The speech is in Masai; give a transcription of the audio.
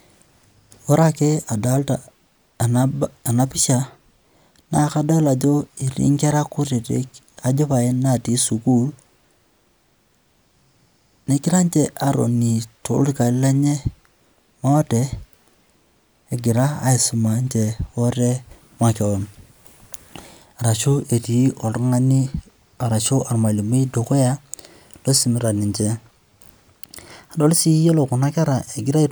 Ore ake adolita ena pisha naa kadol ajo etii inkera kutiti ajo pae natii sukuul negira ninche aatoni toolorikan lenye maate egira aisuma ninche ate makeon arashu etii oltung'ani arashu ormalimui dukuya loisumita ninche. Adol sii iyiolo kuna kera egira